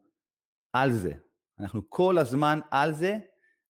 על זה. אנחנו כל הזמן על זה,